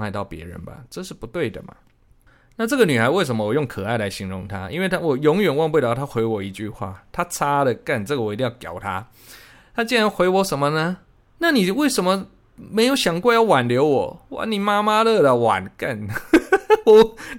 害到别人吧？这是不对的嘛？那这个女孩为什么我用可爱来形容她？因为她我永远忘不了她回我一句话，她擦的干，这个我一定要屌她。她竟然回我什么呢？那你为什么没有想过要挽留我？玩你妈妈乐了，挽干。我，